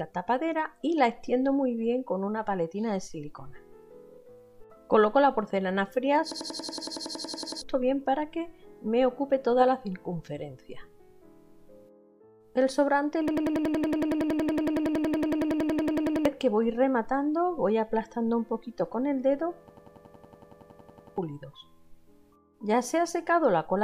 la tapadera y la extiendo muy bien con una paletina de silicona. Coloco la porcelana fría ajusto bien para que me ocupe toda la circunferencia. El sobrante lo vez que voy rematando, voy aplastando un poquito con el dedo pulidos. Ya se ha secado la cola